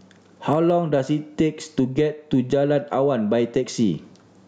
how long does it takes to get to Jalan Awan by taxi